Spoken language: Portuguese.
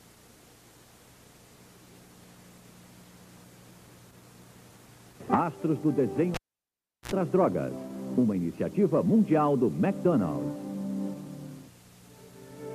Astros do Desenho contra as Drogas, uma iniciativa mundial do McDonald's.